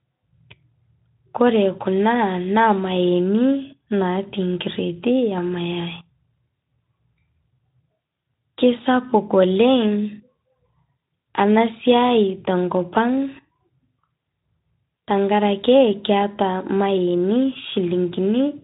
Kore kuna naa mayeeni natii nkireeti emayai, keisapuk oleng' anaa siai tenkopang' , tankarake keata mayeeni shilinginii